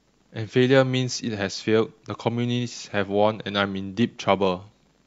and failure means it has failed the communists have won and I'm in deep trouble